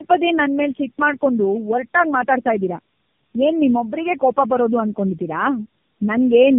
ಪದೇ ನನ್ಮೇಲ್‌ ಸಿಟ್ಮಾಡ್ಕೊಂಡು, ಒರ್ಟಾಗ್‌ ಮಾತಾಡ್ತಾ ಇದೀರ. ಏನ್‌ ನಿಮ್ಮೊಬ್ರಿಗೆ ಕೋಪ ಬರೋದು ಅನ್ಕೊಂಡಿದೀರ?! ನಂಗೆ